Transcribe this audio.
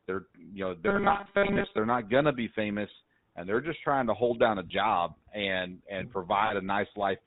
they're you know they're not famous. They're not gonna be famous, and they're just trying to hold down a job and and provide a nice life